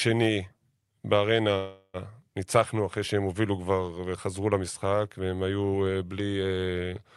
שני בארנה, ניצחנו אחרי שהם הובילו כבר וחזרו למשחק, והם היו uh, בלי uh,